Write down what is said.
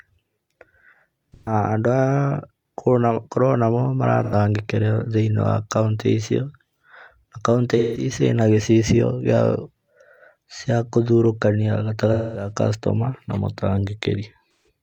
andũ aya kũronagwo maratangĩkĩrwo thĩiniĩ wa counter icio. Na counter ciĩna gĩcicia gĩa kũthurũkania gatagatĩ customer na mũtangĩkĩri.